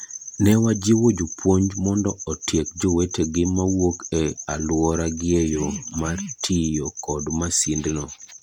Newajiwo jopuonj mondo otieg jowetegi mawuok e aluoragieyoo mar tiyoo kod masind no,